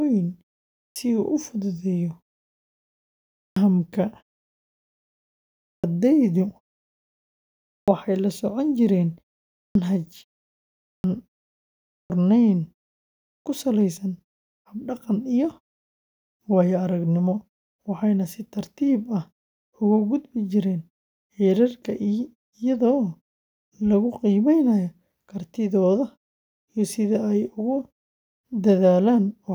si uu u fududeeyo fahamka; ardaydu waxay la socon jireen manhaj aan qornayn ku salaysan hab-dhaqan iyo waayo-aragnimo, waxayna si tartiib ah uga gudbi jireen heerarka iyadoo lagu qiimeynayo kartidooda iyo sida ay ugu dadaalaan waxbarashada.